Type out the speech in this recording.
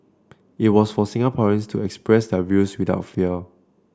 it was for Singaporeans to express their views without fear